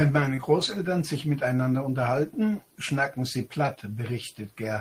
meine Großeltern sich miteinander unterhalten, schnacken sie platt, berichtet